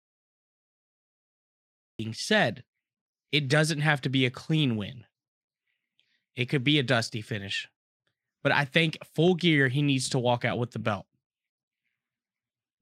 being said, it doesn't have to be a clean win. It could be a dusty finish. But I think full gear, he needs to walk out with the belt.